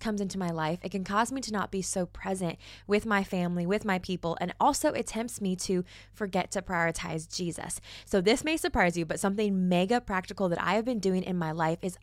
comes into my life, it can cause me to not be so present with my family, with my people, and also it tempts me to forget to prioritize Jesus. So this may surprise you, but something mega practical that I have been doing in my life is